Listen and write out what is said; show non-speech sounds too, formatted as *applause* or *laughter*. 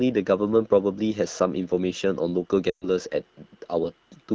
the government probably has some information on local gamblers at *noise* our *noise* two